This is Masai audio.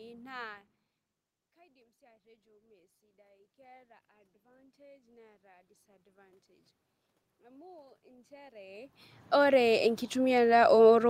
naa kaidim sii atejo mee sidai keeeta advantage neeta disadvantage amuu inchere ore enkitumiare oo robot i